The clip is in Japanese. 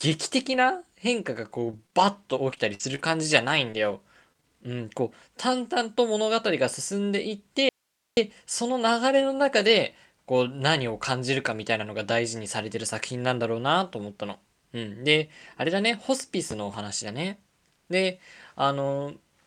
劇的な変化がこう、バッと起きたりする感じじゃないんだよ。うん、こう、淡々と物語が進んでいって、で、その流れの中で、こう、何を感じるかみたいなのが大事にされてる作品なんだろうなと思ったの。うん。で、あれだね、ホスピスのお話だね。で、あの、